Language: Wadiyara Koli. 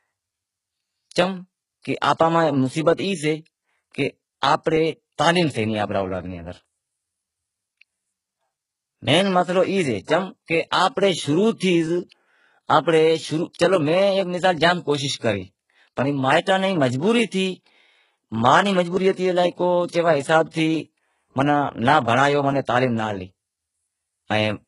چم کہ آپاں میں مصیبت ای سے کہ تعلیم سے نتھی، چم کہ میں مسئلو ای سے کہ آنپڑے چلو میں ایک مثال جام کوشش کری پنڑ مائیٹاں نیں مجبوری تھی ماں ری مجبوری ہتی ماناں کو حساب تھی ناں بھنڑایو تعلیم ناں ہلی،